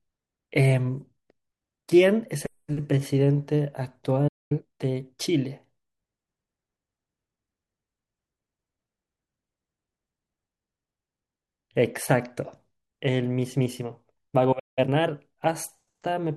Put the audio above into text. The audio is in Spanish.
em, ¿quién es el presidente actual de Chile? Exacto, el mismísimo. Va a gobernar hasta, me